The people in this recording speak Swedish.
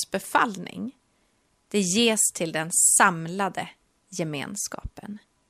missionsbefallning det ges till den samlade gemenskapen.